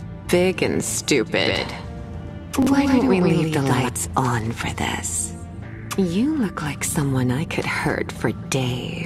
Big and stupid. Why don't we leave the lights on for this? You look like someone I could hurt for days.